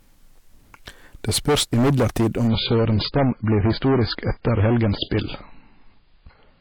Det spørs imidlertid om Sörenstam blir historisk etter helgens spill.